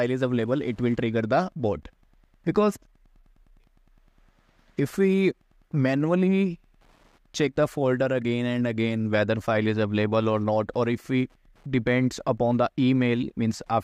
is available it will trigger the bot because if we manually check the folder again and again whether file is available or not or if we depends upon the email means after